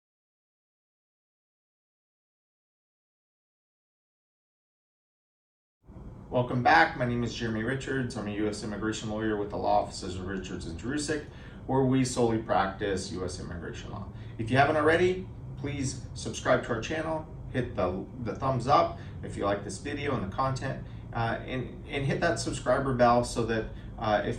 Welcome back. My name is Jeremy Richards. I'm a U.S. immigration lawyer with the law offices of Richards and Jurusik, where we solely practice U.S. immigration law. If you haven't already, please subscribe to our channel, hit the, the thumbs up, if you like this video and the content, uh, and, and hit that subscriber bell so that uh, if